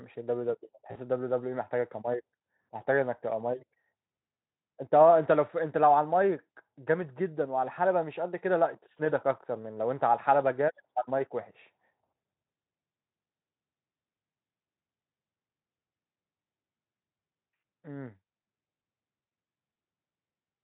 مش الدبليو دبليو بحس الدبليو دبليو محتاجه كمايك محتاجه انك تبقى مايك انت اه انت لو في... انت لو على المايك جامد جدا وعلى الحلبة مش قد كده لا تسندك اكتر من لو انت على الحلبة جامد على المايك وحش امم